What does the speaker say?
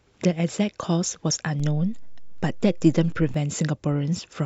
the exact cause was unknown but that didn't prevent Singaporeans from